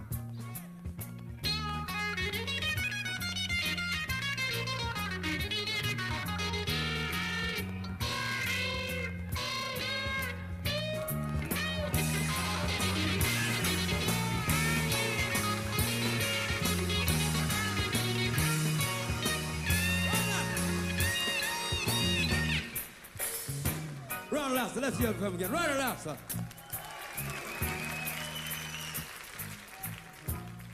laughter. Let's hear it from again. Right or laughter.